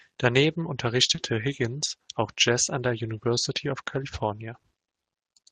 Daneben unterrichtete Higgins auch Jazz an der University of California.